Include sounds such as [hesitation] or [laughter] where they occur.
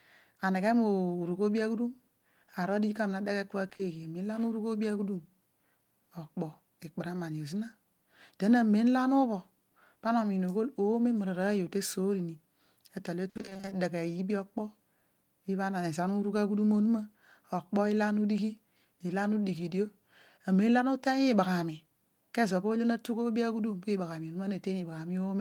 Aneghe morugh oobi aghudum amem ana urugh oobi aghudun okpo ikpuranan io zina aar ohho ami na deghe kua eghe. amen ana ubhọ omo emara arooy obho te esoori ni etụ etol edeghee iibi okpo ibho. ezo ana urugh aghuadum onuma. Okpo olo ana udighi ne ilo ana odighi dio amen, bho ana uteery ibaghami kezo bho ooy olo na tugh iibi aghudum pii bagheni obho to oñuma na naten ibagha [hesitation] imi oko